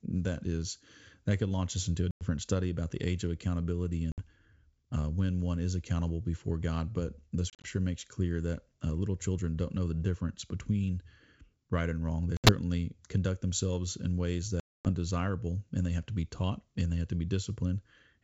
that is that could launch us into a different study about the age of accountability and uh, when one is accountable before God. But the scripture makes clear that uh, little children don't know the difference between right and wrong. They certainly conduct themselves in ways that undesirable and they have to be taught and they have to be disciplined.